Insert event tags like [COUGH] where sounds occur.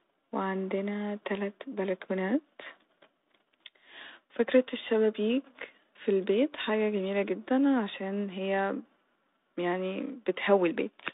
وعندنا تلت بلكونات ، فكرة الشبابيك ف البيت حاجة جميلة جدا عشان هي [HESITATION] يعني بتهوي البيت